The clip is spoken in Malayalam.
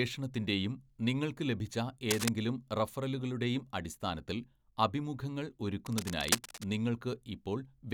ഗവേഷണത്തിന്റെയും നിങ്ങൾക്ക് ലഭിച്ച ഏതെങ്കിലും റഫറലുകളുടെയും അടിസ്ഥാനത്തിൽ, അഭിമുഖങ്ങൾ ഒരുക്കുന്നതിനായി നിങ്ങൾക്ക് ഇപ്പോൾ